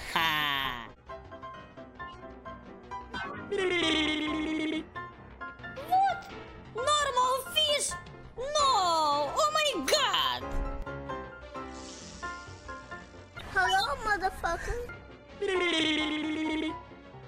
Ha! What? Normal fish? No! Oh my god! Hello, motherfucker.